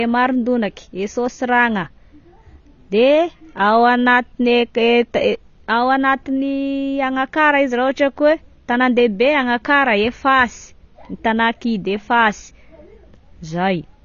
Marondonaky, e Sôsiragna, de ao anatigne ao anatiny Agnakara izy raha ohatra koa hoe tanan-dehibe Agnakara Efasy, tana kidy Efasy zay